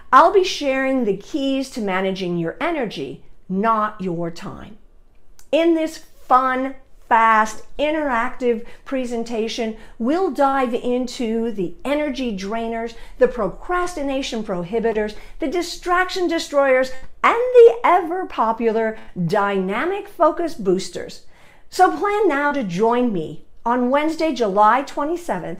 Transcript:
I'll be sharing the keys to managing your energy not your time. In this fun, fast, interactive presentation, we'll dive into the energy drainers, the procrastination prohibitors, the distraction destroyers, and the ever popular dynamic focus boosters. So plan now to join me on Wednesday, July 27th